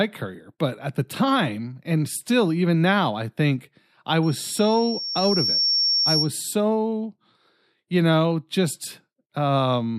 bike courier, but at the time, and still even now, I think I was so out of it. I was so, you know, just um,